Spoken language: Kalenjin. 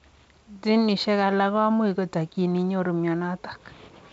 Jinisiek alaak komuuch kotakyiin inyoruu mionitok.